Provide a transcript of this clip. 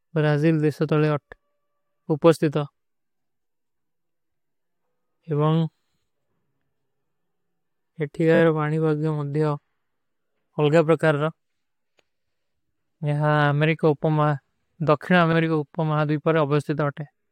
ବ୍ରା। ଜିଲ ଦିସ୍ସା ତୋଲେ ଅଟ। ଉପସ୍ତିତ ଅଟ। ଏବାଁ ଏଠୀଜାର ପାନୀ ପାଗ ମେଂ ଅଲଗା ପ୍ରକାର ରହ। ଯହାଁ ଅମରିକ ଉପମା, ଦକ୍ଷିନ ଅମରିକ ଉପମା ଦୁଈ ପର ଅବସ୍ତିତ ଆଠେ।